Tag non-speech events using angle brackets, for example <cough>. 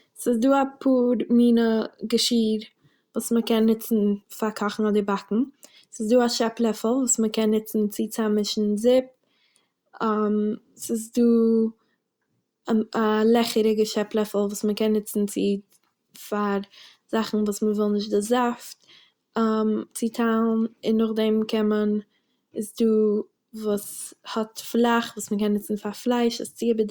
ס'איז דא אפאר מינע געשיר וואס מ'קען נוצן פאר קאכן אדער באקן, ס'איז דא א שעפלעפל וואס מ'קען נוצן צו צאממישן זופ, <hesitation> ס'איז דא <hesitation> א לעכעריגע שעפלעפל וואס מ'קען נוצן צו- פאר זאכן וואס מ'וויל נישט די זאפט, <hesitation> צו טיילן און נאכדעם קען מען איז דא וואס האט פלאך וואס מ'קען נוצן פאר פלייש עס צו